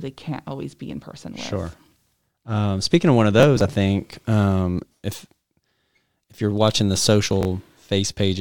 they can't always be in person with sure um, speaking of one of those, I think um, if if you're watching the social face pages